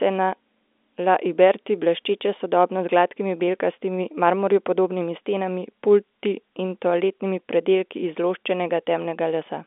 na La Iberi, bleščeče sodobno, z gladkimi belkastimi, marmorju podobnimi stenami, pulti in toaletnimi predelki iz zloščenega temnega lesa.